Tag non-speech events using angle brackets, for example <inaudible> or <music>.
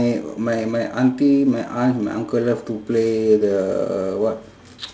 my my my auntie my aunt my uncle love to play the what <noise>